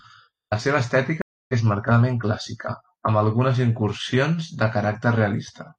La seva estètica és marcadament clàssica, amb algunes incursions de caràcter realista.